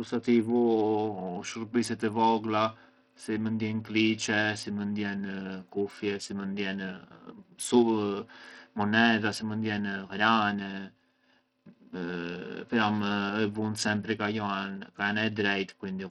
sa të i vu shërbise të vogla si mënd jenë kliçe, si mënd jenë kufje, si mënd jenë su- monedha, si mënd jenë ghrane pranë ë vunë sempri ka ajo anë, ka ana e drejtë, quindi e